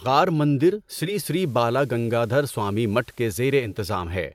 غار مندر سری سری بالا گنگادرسوامی مٹ کے زیر انتظام ہے۔